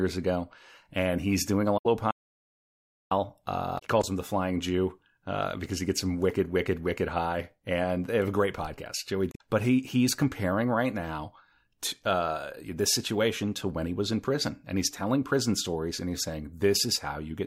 years ago, and he's doing a solo podcasts. pal. Uh, he calls him the Flying Jew uh, because he gets some wicked, wicked, wicked high, and they have a great podcast, Joey But he he's comparing right now to, uh, this situation to when he was in prison, and he's telling prison stories, and he's saying this is how you get